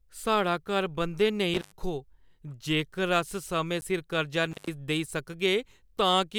साढ़ा घर बंद्धै नेईं रक्खो। जेकर अस समें सिर कर्जा नेईं देई सकदे तां